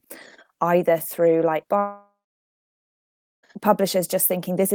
either through like bias publishers just thinking this